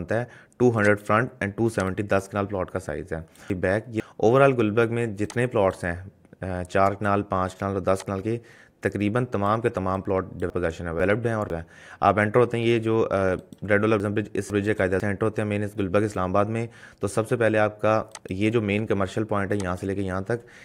बनता है two hundred front and two seventy back ये दस कनाल प्लॉट का साइज़ है ओवरऑल गुलबर्ग में जितने प्लॉट्स हैं चार कनाल पाँच कनाल और दस कनाल के तकरीबन तमाम के तमाम प्लॉट डेवलप्ड हैं और पोजेशनेबल हैं आप एंटर होते हैं ये जो रेडोला ब्रिज है कायद अजम ब्रिज इससे एंटर होते हैं मेन इस गुलबर्ग इस्लामाबाद में तो सबसे पहले आपका ये जो मेन कमर्शियल पॉइंट है यहाँ से लेकर यहाँ तक